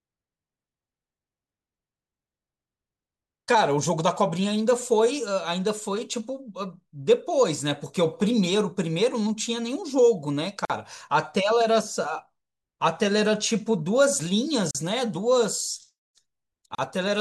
Cara, o jogo da cobrinha ainda foi, ah, ainda foi tipo ah, depois, né? Porque o primeiro, o primeiro não tinha nenhum jogo, né, cara? A tela era sa- a tela era tipo duas linhas, né? Duas A tela era